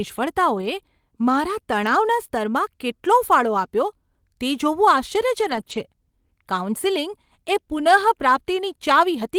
નિષ્ફળતાઓએ મારા તણાવના સ્તરમાં કેટલો ફાળો આપ્યો તે જોવું આશ્ચર્યજનક છે. કાઉન્સેલિંગ એ પુનઃપ્રાપ્તિની ચાવી હતી.